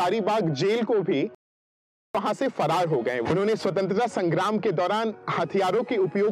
Hazaribagh jail को भी वहां से फरार हो गए उन्होंने स्वतंत्रता संग्राम के दौरान हथियारों के उपयोग